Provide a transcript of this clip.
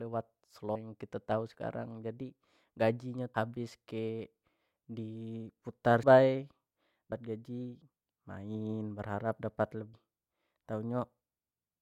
lewat slot yang kito tau sekarang jadi gaji nyo habis ke di putar bae, daoat gaji main berharap dapat lebih tau nyo